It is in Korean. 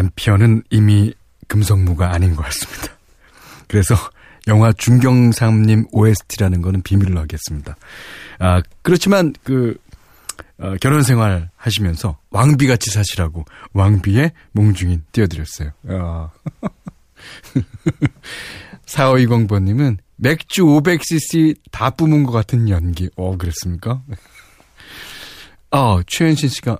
남편은 이미 금성무가 아닌 것 같습니다. 그래서 영화 중경삼님 OST라는 거는 비밀로 하겠습니다. 아, 그렇지만 그 어, 결혼 생활 하시면서 왕비 같이 사시라고 왕비의 몽중인 띄워드렸어요. 아. 4520번님은 맥주 500cc 다 뿜은 것 같은 연기. 어, 그랬습니까? 어, 최현신 씨가